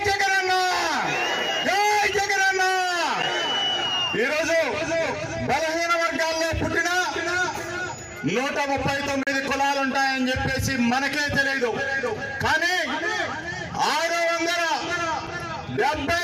నూట ముప్పై తొమ్మిది కులాలుంటాయని చెప్పేసి మనకే తెలియదు కానీ ఆరు వందల డెబ్బై